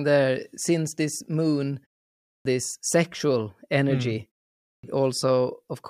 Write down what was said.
there since this moon this sexual mm, energy. It also, of